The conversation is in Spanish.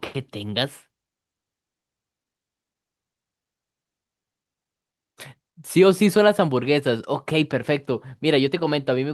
que tengas? Sí o sí son las hamburguesas. Ok, perfecto. Mira, yo te comento, a mí me